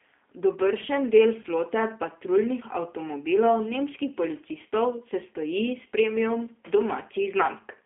Dobršen del flote patruljnih avtomobilov nemških policistov sestoji iz premium domačih znamk.